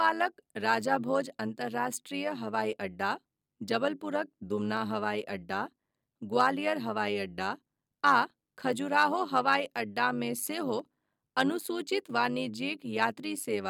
भोपालक राजा भोज अन्तर्राष्ट्रीय हवाई अड्डा, जबलपुरक दुमना हवाई अड्डा, ग्वालियर हवाई अड्डा आ खजुराहो हवाई अड्डा मे सेहो अनुसूचित वाणिज्यिक यात्री सेवा